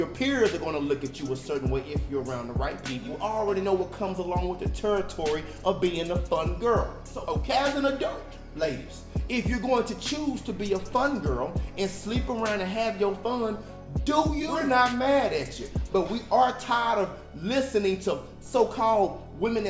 your peers are gonna look at you a certain way if you're around the right people. You already know what comes along with the territory of being a fun girl. So, okay, as an adult, ladies. If you're going to choose to be a fun girl and sleep around and have your fun, do you? We're not mad at you, but we are tired of listening to so-called women